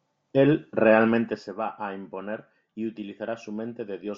Él realmente se va a imponer y utilizará su mente de dios